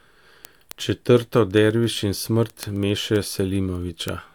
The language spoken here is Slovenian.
Četrto Derviš in smrt Meše Selimovića.